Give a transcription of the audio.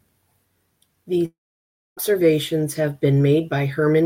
These observations have been made by Hermann